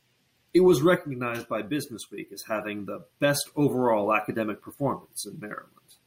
It was recognized by BusinessWeek as having the "Best Overall Academic Performance" in Maryland.